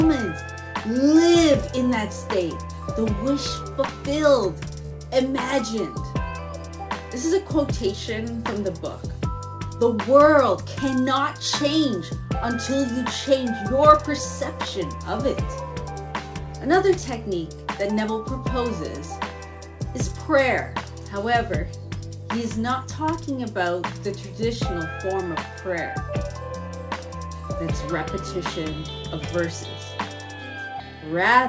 moment. Live in that state, the wish fulfilled, imagined. This is a quotation from the book. The world cannot change until you change your perception of it. Another technique that Neville proposes is prayer. However, He's not talking about the traditional form of prayer that's repetition of verses. Rather,